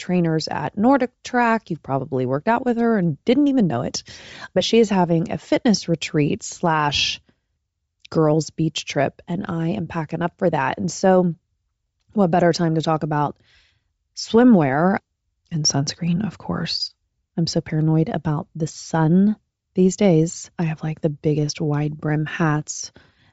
trainers at Nordic Track. You've probably worked out with her and didn't even know it. But she is having a fitness retreat slash girls' beach trip, and I am packing up for that. And so, what better time to talk about swimwear and sunscreen, of course. I'm so paranoid about the sun these days. I have like the biggest wide brim hats